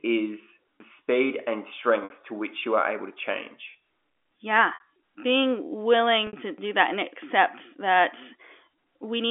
is the speed and strength to which you are able to change. Yeah. Being willing to do that and accept that we need